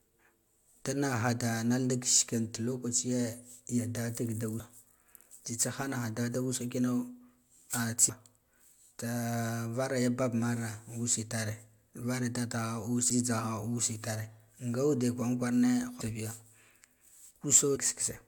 dan naha nal nighan sheke an ta lokaciye ya dadig da wa tsitsa hanaha dalda usa kino a tsiif ha tsa vara ya babi mar ra an usa tare vara daddagho use jhijhagho an usa itare nga ude kwaran kwarane biga usa kiss kise